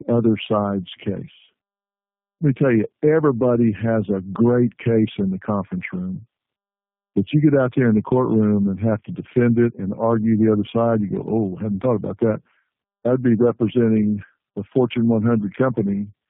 other side's case. Let me tell you, everybody has a great case in the conference room, but you get out there in the courtroom and have to defend it and argue the other side. You go, oh, hadn't thought about that. I'd be representing a Fortune 100 company.